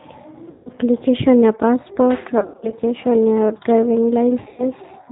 Application ee passport application e driving licence